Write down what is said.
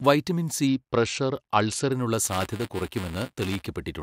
Vitamin C pressure അൾസറിനുള്ള സാധ്യത കുറയ്ക്കുമെന്ന് തെളിയിക്കപ്പെട്ടിട്ടുണ്ട്.